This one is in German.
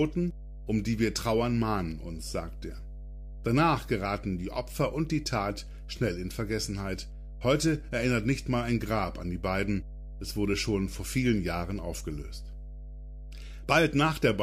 Toten, um die wir trauern, mahnen uns, sagt er. Danach geraten die Opfer und die Tat schnell in Vergessenheit. Heute erinnert nicht mal ein Grab an die beiden. Es wurde schon vor vielen Jahren aufgelöst. Bald nach der